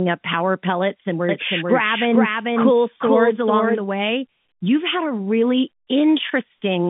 up power pellets and we're grabbing cool swords along the way. You've had a really interesting